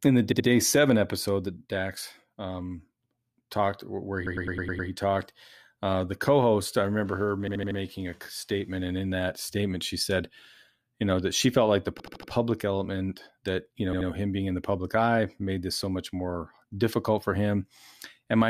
in the day seven episode that Dax um, talked, where he talked, uh, the co host, I remember her making a statement. And in that statement, she said, you know that she felt like the public element that you know him being in the public eye made this so much more difficult for him and my